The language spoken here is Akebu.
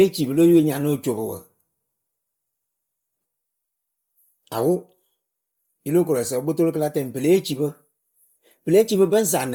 ci pɨ le yǝwe ŋ ya no co pɨ wǝ. Awo yɨ lóo korǝ sǝ wɨ kpotolo kɨ la tɛŋ pɨ lée ci pɨ. Pɨ lée ci pɨ pɨŋ saŋ